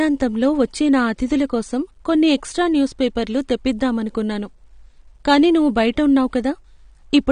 వారాంతంలో వచ్చే నా అతిథుల కోసం కొన్ని ఎక్స్ట్రా న్యూస్ పేపర్లు తెప్పిదామనుకున్నాను, కానీ నువ్వు బయట ఉన్నావు కదా,